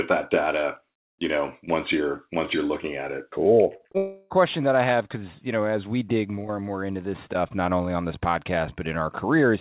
with that data you know once you're once you're looking at it cool one question that i have because you know as we dig more and more into this stuff not only on this podcast but in our careers